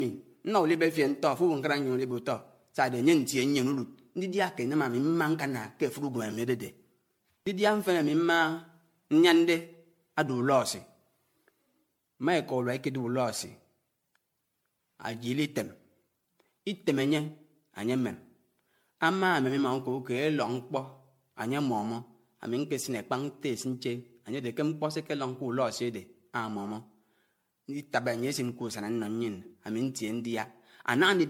nná ùlibé fíen ñtó áfùwù ñkárá ñyien ùlibé ùtó sádé ányé ántíé ñyién ùlùd, ñdídíá ámì mmá ñkànà ké áfùrú ùgwém ámì ádédé. Ñdídíá mfén ámí mmáhá ñnían dé ád’ùlósí. Émá éká ùlùá íkídéb ùlósí ájìs ítém, ítém ányé, ányémém. Ámá ámém ímá ùkédùkéd élóñ mkpó anyé mómó, ámì ñkésín ékpàñ ñtés ñché, ányé dé ké mkpó sé ekélóñ k’ùlósí ádé ámómó. Étábá ányé ésín k’ùsán ánnó ñyién, ámì ntié ñdiá. Ánámá ñdídíá